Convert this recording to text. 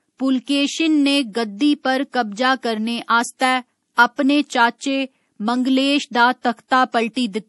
पुलकेशिन ने गद्दी पर कब्जा करने आस्तै अपने चाचे मंगलेश दा तख्ता पलटी